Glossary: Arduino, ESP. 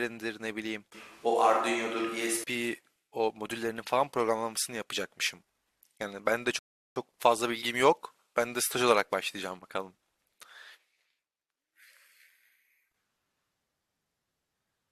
ne bileyim o Arduino'dur, ESP o modüllerinin falan programlamasını yapacakmışım. Yani ben de çok fazla bilgim yok. Ben de staj olarak başlayacağım bakalım.